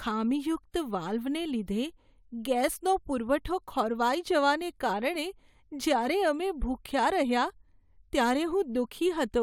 ખામીયુક્ત વાલ્વને લીધે ગેસનો પુરવઠો ખોરવાઈ જવાને કારણે જ્યારે અમે ભૂખ્યા રહ્યાં ત્યારે હું દુઃખી હતો.